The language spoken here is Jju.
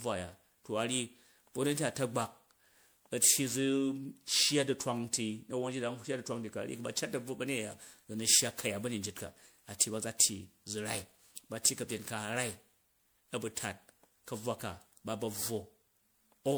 a̱ya zo a̱ ryyi gomnati na ta̱gbak a̱ tyyi zu shya du̱twang ti ku a̱ ryyi ku ba̱ tat a̱ bvwo ba̱nyet a̱ya anu shya ka̱yat ba̱nyet njit ka a̱ ryyi ba za tyyi zu rai, ba tyyi ka̱byen ka a̱ rai a̱ bu tat ka̱bvwa ka ba ba bvwo au